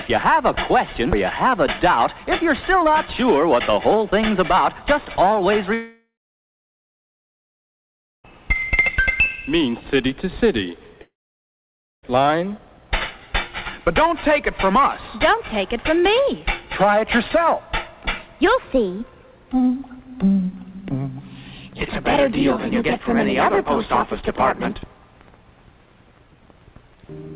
if you have a question or you have a doubt, if you're still not sure what the whole thing's about, just always means city to city line. But don't take it from us. Don't take it from me. Try it yourself. You'll see. It's a better deal than you get from any other post office department.